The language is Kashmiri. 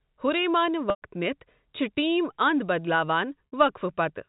ہُرے مانہٕ وقت نِتھ چھِ ٹیٖم اَنٛد بدلاوان وقفہٕ پتہٕ۔